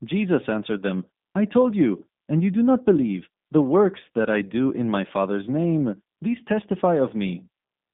Jesus answered them, I told you, and you do not believe. The works that I do in my Father's name, these testify of me.